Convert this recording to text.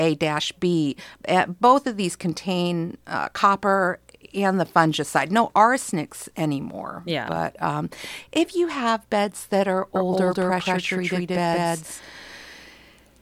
CA-B. Uh, both of these contain uh, copper and the fungicide. No arsenics anymore. Yeah. But um, if you have beds that are older, pressure treated beds,